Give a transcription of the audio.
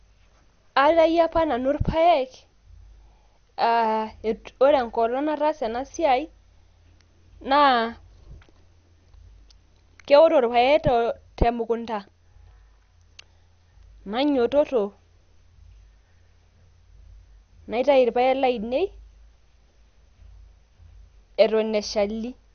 aitayio apa nanu irpaek, ore enkolong nataasa ena siai naa keoto irpaek temukunta. nainyiiototo naiatayu irpaek laainei eton eshali.